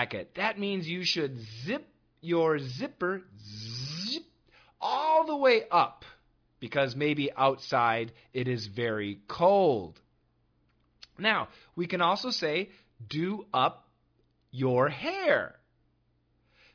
jacket, that means you should zip your zipper zip, all the way up because maybe outside it is very cold. Now, we can also say, do up your hair.